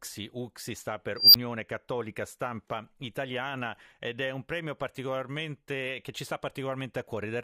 UXI. UXI sta per Unione Cattolica Stampa Italiana ed è un premio particolarmente che ci sta particolarmente a cuore. Del